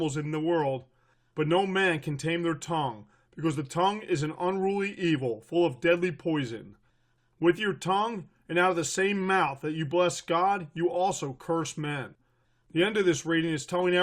in the world, but no man can tame their tongue, because the tongue is an unruly evil, full of deadly poison. With your tongue, and out of the same mouth that you bless God, you also curse men. The end of this reading is telling